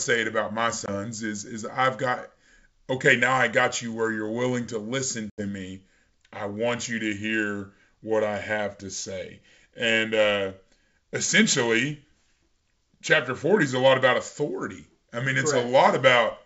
say it about my sons. Is is I've got okay now I got you where you're willing to listen me. I want you to hear what I have to say, and uh, essentially, chapter forty is a lot about authority. I mean, it's Correct. a lot about